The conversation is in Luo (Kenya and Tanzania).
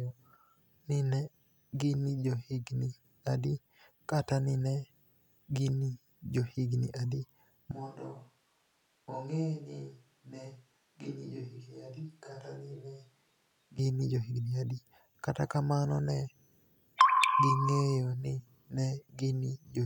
nii ni e gini johiginii adi kata nii ni e gini johiginii adi, monido onig'e nii ni e gini johiginii adi kata nii ni e gini johiginii adi, kata kamano, ni e ginig'eyo nii ni e gini